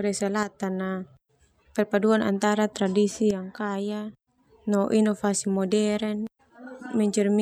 Korea Selatan ah perpaduan antara tradisi yang kaya, no inovasi modern, mencerminkan